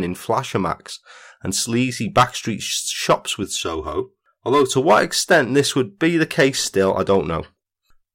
in Flashermax and sleazy backstreet shops with Soho, although to what extent this would be the case still, I don't know.